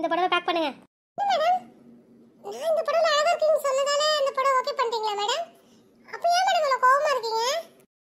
இந்த படத்தை பேக் பண்ணுங்க இந்த படல அழகா இருக்குன்னு இந்த படம் ஓகே பண்ணிட்டீங்களா மேடம் அப்ப ஏன் மேடம் இவ்வளவு